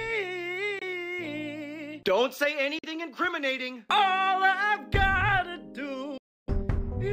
me. Don't say anything incriminating. All I've gotta do is